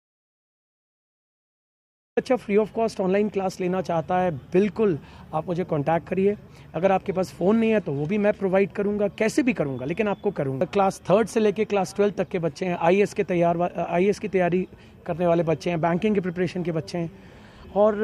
बच्चा free of cost online class लेना चाहता है बिल्कुल आप मुझे कॉन्टैक्ट करिए अगर आपके पास फ़ोन नहीं है तो वो भी मैं प्रोवाइड करूँगा कैसे भी करूँगा लेकिन आपको करूँगा क्लास थर्ड से लेकर क्लास ट्वेल्थ तक के बच्चे हैं आई के तैयार आई की तैयारी करने वाले बच्चे हैं बैंकिंग के प्रिपरेशन के बच्चे हैं और